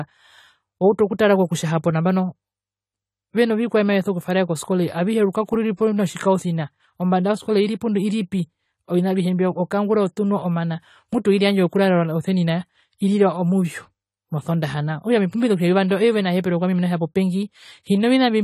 outu okutara kokutja nambano veno vikwae mbimaveso kutwaerera koskole avihe orukaku ruri puno tjikausina ombanda yoskole iri iripi ovina avihe mbio okangura otunu omana mutu oiri yandje yokurara irira o muvyu mosondaha nao okutja ami opumbizo kutjavi eyuva ndo eyuva ena hepero kwami mena rokutja popengi hina vina